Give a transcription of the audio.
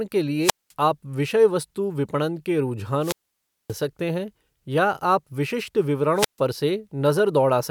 के लिए, आप विषयवस्तु विपणन के रुझानों सकते हैं, या आप विशिष्ट विवरणों पर से नजर दौड़ा